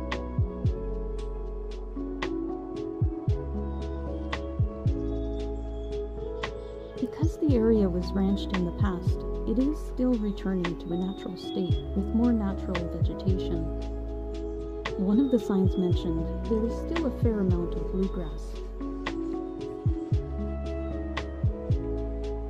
Because the area was ranched in the past, it is still returning to a natural state with more natural vegetation. One of the signs mentioned, there is still a fair amount of bluegrass